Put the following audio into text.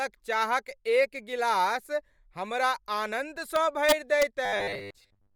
चाहक एक गिलास हमरा आनन्दसँ भरि दैत अछि।